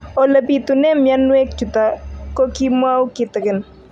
Ole pitune mionwek chutok ko kimwau kitig'�n